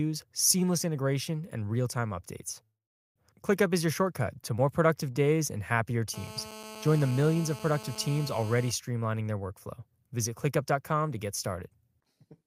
views, seamless integration, and real time updates. ClickUp is your shortcut to more productive days and happier teams. Join the millions of productive teams already streamlining their workflow. Visit clickup.com to get started.